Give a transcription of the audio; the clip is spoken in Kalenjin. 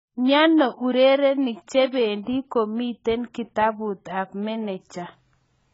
miano urerenig chebendi komiten kitapuut ab manecha?